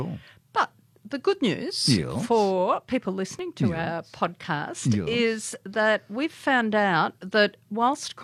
all the good news yes. for people listening to yes. our podcast yes. is that we've found out that whilst